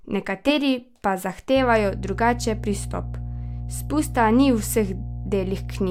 nekateri pa zahtevajo drugačen pristop: "Spusta ni v vseh delih